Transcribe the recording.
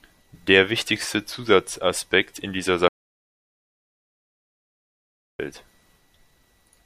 Der wichtigste Zusatzaspekt in dieser Sache aufhält.